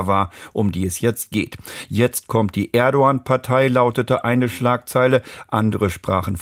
um die es jetzt geht. Jetzt kommt die Erdogan-Partei, lautete eine Schlagzeile, andere sprachen